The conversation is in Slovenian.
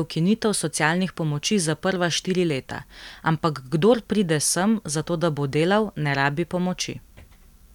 ukinitev socialnih pomoči za prva štiri leta, ampak kdor pride sem, zato da bo delal, ne rabi pomoči.